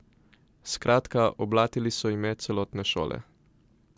Skratka, oblatili so ime celotne šole.